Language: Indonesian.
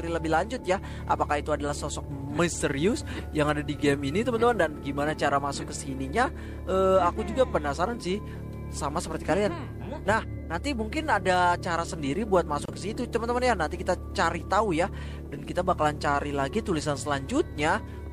lebih lanjut ya. Apakah itu adalah sosok misterius yang ada di game ini teman-teman dan gimana cara masuk ke sininya? Uh, aku juga penasaran sih sama seperti kalian. Hmm. Nah, nanti mungkin ada cara sendiri buat masuk ke situ, teman-teman ya. Nanti kita cari tahu ya. Dan kita bakalan cari lagi tulisan selanjutnya.